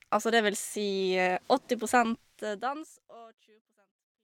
Altså, det vil si åtti prosent dans og tjue prosent